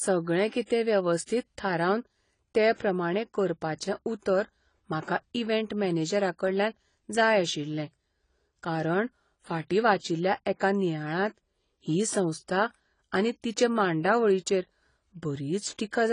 सगळें कितें वेवस्थीत थारावन तेप्रमाणें करपाचें उतर म्हाका इव्हँट मॅनेजरााकडल्यान जाय आशिल्लें. कारण फाटीं वाचिल्ल्या एका नियाळांत ही संस्था आनी तिचे मांडावळीचेर बरीच टिका